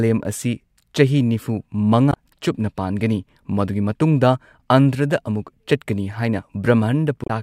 ꯃꯥꯂꯦꯝ ꯑꯁꯤ ꯆꯍꯤ ꯅꯤꯐꯨ ꯃꯉꯥ ꯆꯨꯞꯅ ꯄꯥꯟꯒꯅꯤ ꯃꯗꯨꯒꯤ ꯃꯇꯨꯡꯗ ꯑꯟꯙ꯭ꯔꯗ ꯑꯃꯨꯛ ꯆꯠꯀꯅꯤ ꯍꯥꯏꯅ ꯕ꯭ꯔꯥꯍꯃꯟꯗꯥ